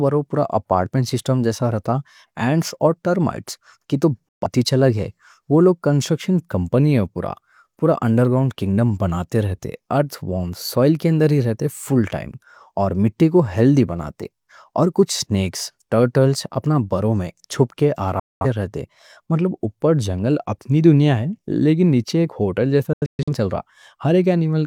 بَرو پورا اپارٹمنٹ سسٹم جیسا رہتا۔ اینٹس اور ٹرمائٹس کی تو بات ہی الگ ہے؛ وہ لوگ کنسٹرکشن کمپنی جیسے، پورا پورا انڈرگرانڈ کِنگڈم بناتے رہتے۔ ارتھ ورمز سوئل کے اندر ہی رہتے فل ٹائم، اور مِٹی کو ہیلتھی بناتے۔ اور کچھ سنیکس، ٹرٹلز اپنے بَرو میں چھپ کے آرام سے رہتے۔ مطلب اوپر جنگل اپنی دنیا ہے، لیکن نیچے ایک ہوٹل جیسا سسٹم چل رہا؛ ہر ایک انیمل